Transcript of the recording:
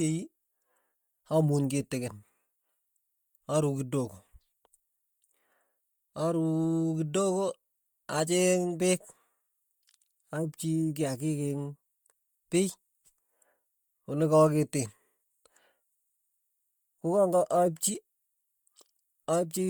amuny kitikin, aru kitogo, aruu kidogo, acheng peek, aipchi kiakiik ing' piy, olekaaketen. kokang'aipchi aipchi